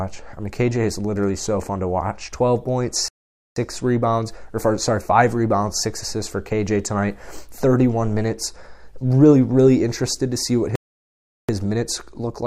watch. I mean, KJ is literally so fun to watch. 12 points, six rebounds, or sorry, five rebounds, six assists for KJ tonight. 31 minutes really, really interested to see what his minutes look